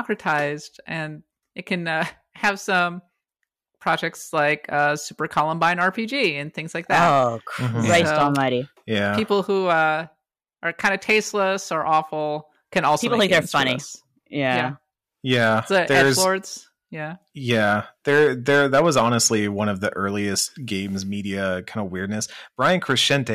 democratized and it can uh, have some projects like uh, Super Columbine RPG and things like that. Oh, mm-hmm. Christ so Almighty! Yeah, people who uh, are kind of tasteless or awful can also people think they're funny. Yeah, yeah. yeah. There's lords. Yeah, yeah. There, there. That was honestly one of the earliest games media kind of weirdness. Brian Crecente